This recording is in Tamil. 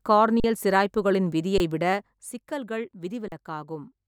கார்னியல் சிராய்ப்புகளின் விதியை விட சிக்கல்கள் விதிவிலக்காகும்.